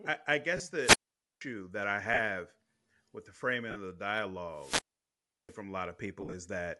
I, I, guess the issue that I have with the framing of the dialogue from a lot of people is that